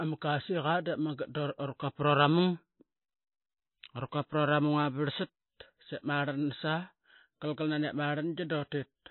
ama kasikqa depmangat dura quap pruramung ba varsat. Dep marlanasa, gal galna ip ma arlangi dutit